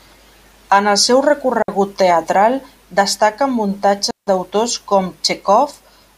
En el seu recorregut teatral destaquen muntatges d'autors com Txékhov